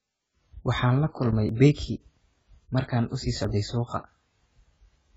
Waxaan la kulmay Becky markan uu sii socday suuqa